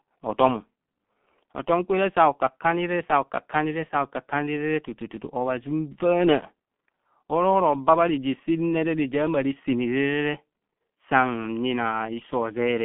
hotom, hotom kwere, saokaka nire, saokaka nire saokaka nire tututu obhazi uvaana, arora ba bha reje senne reje ma re senne re re re, sang nyina hiso hozeree,